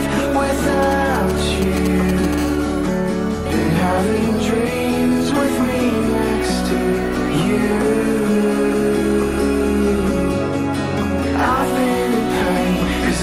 live without